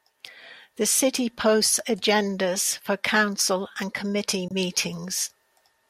The city posts agendas for Council and committee meetings.